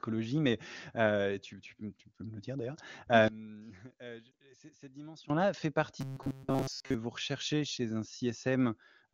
psychologie, mais euh, tu, peux me le dire d'ailleurs, euh, cette dimension-là fait partie des compétences que vous recherchez chez un CSM